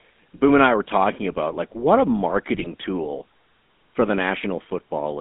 Boom and I were talking about like what a marketing tool for the National Football